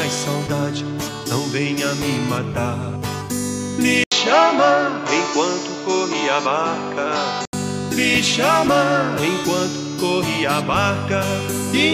ai, saudade, não venha me matar. Me chama enquanto corre a barca. Me chama enquanto corre a barca. e